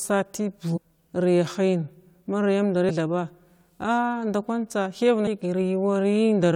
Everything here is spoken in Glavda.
sati buu riya hiya ma riyamda rig thaɓa a ndakwan tsa thəya nathig yawa riyan indara